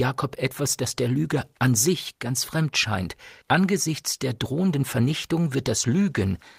Jakob etwas, das der Lüge an sich ganz fremd scheint. Angesichts der drohenden Vernichtung wird das Lügen